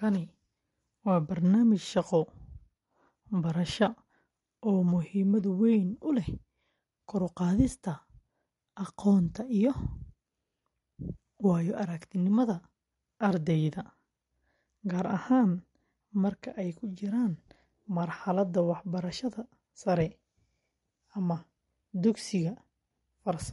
Kani waa barnaamij shaqo-barasho oo muhiimad weyn u leh kor u qaadista aqoonta iyo waayo-aragnimada ardayda, gaar ahaan marka ay ku jiraan marxaladda waxbarashada sare ama dugsiyada